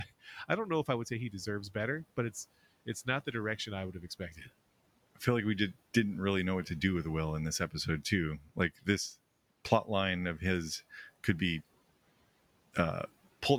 I don't know if I would say he deserves better, but it's it's not the direction I would have expected. I feel like we did, didn't really know what to do with Will in this episode too. Like this plot line of his could be uh, pulled